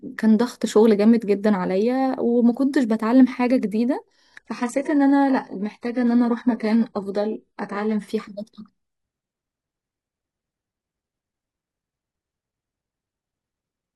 كان ضغط شغل جامد جدا عليا وما كنتش بتعلم حاجة جديدة فحسيت ان انا لا محتاجة ان انا اروح مكان افضل اتعلم فيه حاجات